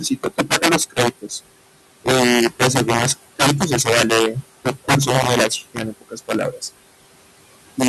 cursito. Tú pagas los créditos. Y pues según los créditos, eso vale tu curso de nivelación, en pocas palabras. y,